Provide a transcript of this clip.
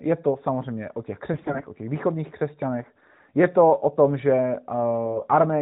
je to samozřejmě o těch křesťanech, o těch východních křesťanech. Je to o tom, že uh, Arméni